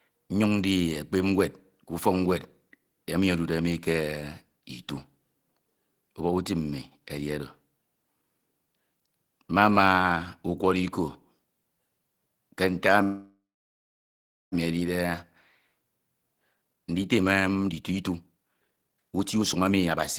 myun ndi ekpep nwed ke ufọk nwed emi edude mi ke ito, ubọk utim mi ede oro. Mmama ukwọrọ iko ke ntak enu edide nditeme ndito ito etu usuñ emi Abasi